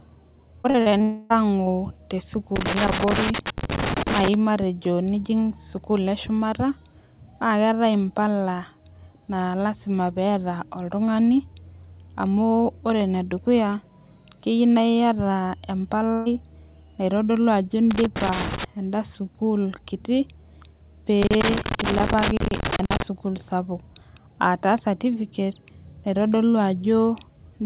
Ore tenimpangu te sukuul yiabori naaji nijing sukuul eshumata naa keetae mpaka naa lasima pee eeta oltungani amu ore ene dukuya keyieu naa iyata empalai. naitodolu ajo idipa eda sukuul kiti. pee ilepaki ena sukuul sapuk. aataa certificate naitodolu ajo